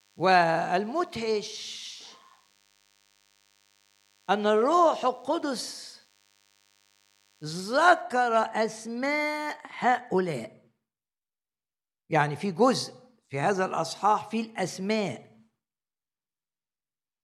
والمدهش ان الروح القدس ذكر اسماء هؤلاء يعني في جزء في هذا الاصحاح في الاسماء